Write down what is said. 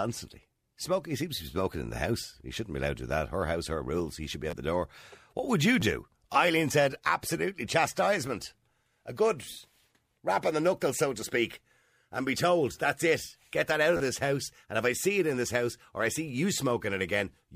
constantly, smoking, he seems to be smoking in the house. He shouldn't be allowed to do that. Her house, her rules. He should be at the door. What would you do? Eileen said, absolutely chastisement. A good rap on the knuckles, so to speak and be told, that's it. Get that out of this house. And if I see it in this house or I see you smoking it again,